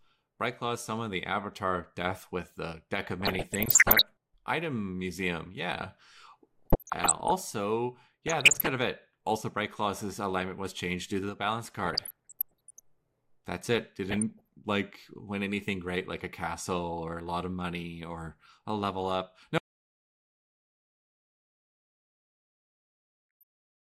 Brightclaw summoned the Avatar Death with the Deck of Many Things That Item Museum. Yeah. Uh, also, yeah, that's kind of it. Also, Brightclaw's alignment was changed due to the balance card. That's it. Didn't like win anything great like a castle or a lot of money or a level up. Nope,